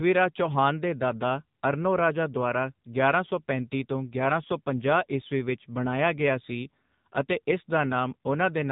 ਪ੍ਰਿਥਵੀਰਾਜ ਚੌਹਾਨ ਦੇ ਦਾਦਾ ਅਰਨੋਰਾਜਾ ਦੁਆਰਾ ਗਿਆਰਾਂ ਸੌ ਪੈਂਤੀ ਤੋਂ ਗਿਆਰਾਂ ਸੌ ਪੰਜਾਹ ਈਸਵੀ ਵਿੱਚ ਬਣਾਇਆ ਗਿਆ ਸੀ ਅਤੇ ਇਸ ਦਾ ਨਾਮ ਉਹਨਾਂ ਦੇ